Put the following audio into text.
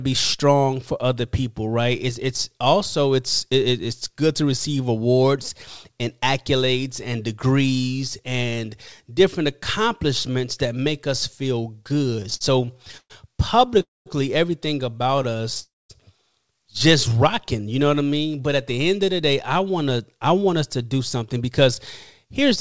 be strong for other people right it's it's also it's it's good to receive awards and accolades and degrees and different accomplishments that make us feel good so publicly everything about us just rocking you know what i mean but at the end of the day i want to i want us to do something because here's